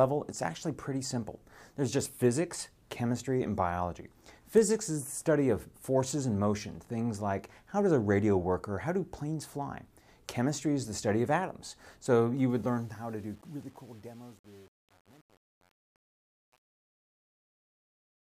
level, it's actually pretty simple. There's just physics, chemistry, and biology. Physics is the study of forces and motion, things like how does a radio work or how do planes fly. Chemistry is the study of atoms, so you would learn how to do really cool demos with uh, Mentos and Diet Coke. Biology, the coolest of all the sciences,